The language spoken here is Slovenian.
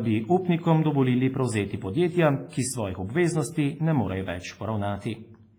bi upnikom dovolili prevzeti podjetja, ki svojih obveznosti ne morejo več poravnati.